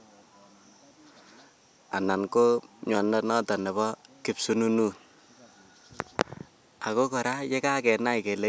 anan ko miondo noton nebo kipsununut, ako Koraa yekakenai kele